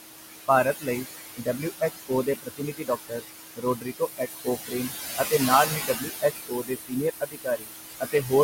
ਭਾਰਤ ਲਈ W H O ਦੇ ਪ੍ਰਤੀਨਿਧੀ ਡਾਕਟਰ ਰੋਡਰਿਕੋ ਐੱਚ. ਓਫ਼ਰੀਨ ਅਤੇ ਨਾਲ ਹੀ ਡਬਲਿਊ ਐੱਚ ਓ ਦੇ ਸੀਨੀਅਰ ਅਧਿਕਾਰੀ ਅਤੇ ਹੋਰ